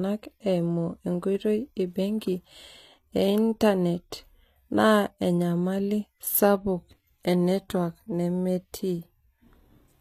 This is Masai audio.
eimu enkoitoi ebenki,e internet naa enyamali sapuk e network nemetii.